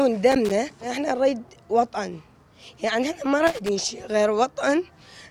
دمنا احنا نريد وطن يعني احنا ما رايدين شيء غير وطن